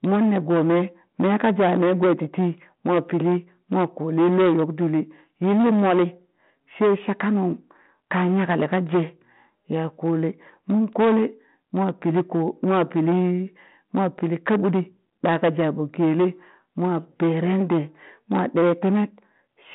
monne go meem mee ka ja ya negoe titi mo pili mo kole lo yok duli yilli moli she shaka nung ka nyakale ka je ya kole mon kole mo pili ko mwa pil mwa pili kaɓutɗi ɓaka ja ɓo gele mo berende mo ɗe temet she